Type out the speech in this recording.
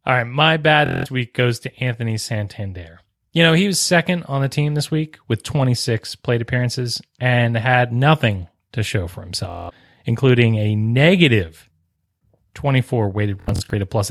All right, my bad week goes to Anthony Santander. You know, he was second on the team this week with 26 plate appearances and had nothing to show for himself, including a negative 24 weighted runs created plus